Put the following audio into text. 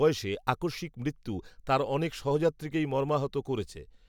বয়সে আকস্মিক মৃত্যু, তাঁর অনেক সহযাত্রীকেই মর্মাহত করেছে